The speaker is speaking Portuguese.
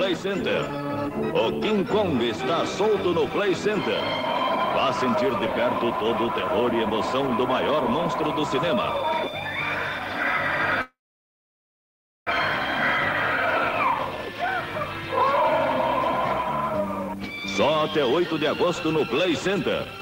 Play Center. O King Kong está solto no Play Center. Vá sentir de perto todo o terror e emoção do maior monstro do cinema. Só até 8 de agosto no Play Center.